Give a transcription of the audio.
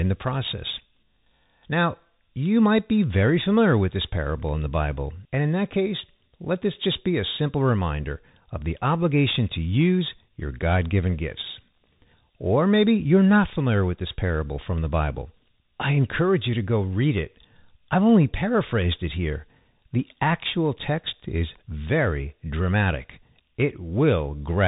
in the process. Now, you might be very familiar with this parable in the Bible, and in that case, let this just be a simple reminder of the obligation to use your God given gifts. Or maybe you're not familiar with this parable from the Bible. I encourage you to go read it. I've only paraphrased it here. The actual text is very dramatic it will grab